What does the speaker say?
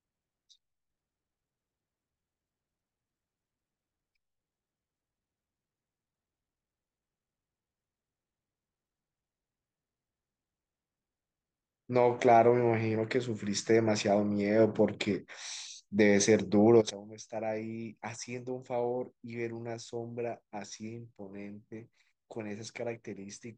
No, claro, me imagino que sufriste demasiado miedo porque debe ser duro, o sea, uno estar ahí haciendo un favor y ver una sombra así de imponente con esas características,